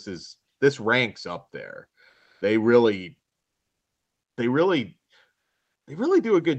is this ranks up there. They really they really they really do a good